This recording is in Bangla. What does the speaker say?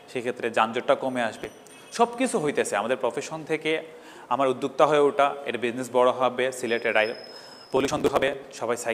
সেই ক্ষেত্রে যানজটটা কমে আসবে সব কিছু হইতেছে আমাদের প্রফেশন থেকে আমার উদ্যোক্তা হয়ে ওঠা এর বিজনেস বড় হবে সিলেটের পলিউশন দূর হবে সবাই